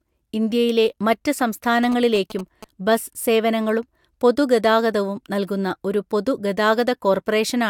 ഇന്ത്യയിലെ മറ്റ് സംസ്ഥാനങ്ങളിലേക്കും ബസ് സേവനങ്ങളും പൊതുഗതാഗതവും നൽകുന്ന ഒരു പൊതുഗതാഗത കോർപ്പറേഷനാണിത്.